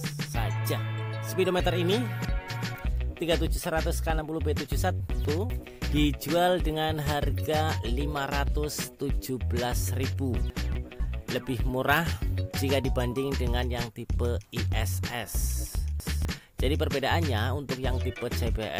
speedometer ini 37160 b 71 dijual dengan harga 517.000 lebih murah jika dibanding dengan yang tipe ISS jadi perbedaannya untuk yang tipe